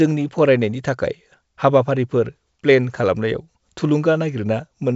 जोंनि फरायनायनि थाखाय हाबाफारिफोर प्लेन खालामनायाव थुलुंगा नागिरना